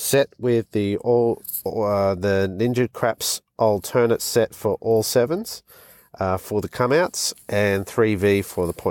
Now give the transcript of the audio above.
set with the all uh, the Ninja Craps alternate set for all sevens uh, for the comeouts and 3V for the point